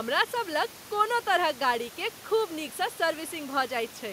हमरा सभलग कोनो तरहक गाड़ीकेँ खूब नीकसँ सर्विसिंग भऽ जाइत छै।